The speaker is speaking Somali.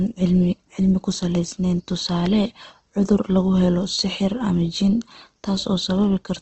cilmi ku saleysneyn tusaale cudur lagu helo sixir ama jin taas oo sababi karto